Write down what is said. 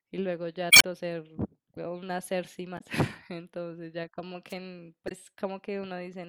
Y luego ya ser una Cersei más. Entonces ya como que, pues como que uno dice,